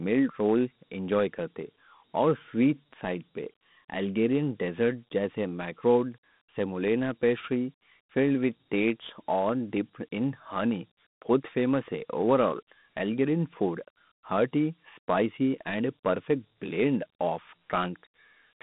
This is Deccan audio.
رول انجوائے کرتے، اور سویٹ سائٹ پہ الگیرین ڈیزرٹس جیسے "میکروڈ"، سیمولینہ پیسٹری فلڈ وِد ڈیٹس، ڈِپڈ اِن ہنی بہت فیمس رہتے۔ اوورال الگیرین فُوڈ ہارٹی، سپائسی اور پرفیکٹ بلینڈ آف